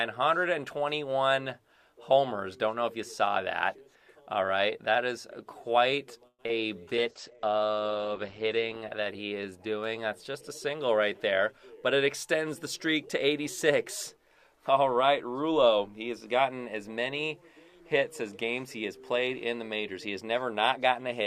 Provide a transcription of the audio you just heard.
121 homers. Don't know if you saw that. All right. That is quite a bit of hitting that he is doing. That's just a single right there, but it extends the streak to 86. All right, Rullo. He has gotten as many hits as games he has played in the majors. He has never not gotten a hit